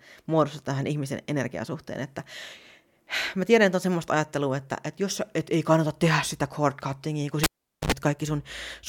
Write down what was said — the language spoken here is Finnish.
muodostat tähän ihmisen energiasuhteen, että Mä tiedän, että on semmoista ajattelua, että, että jos sä, et ei kannata tehdä sitä cord cuttingia, kun sit kaikki sun